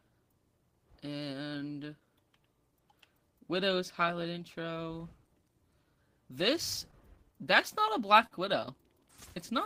And Widow's highlight intro. This, that's not a Black Widow. It's